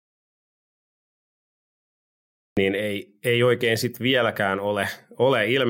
niin ei, ei oikein sitten vieläkään ole, ole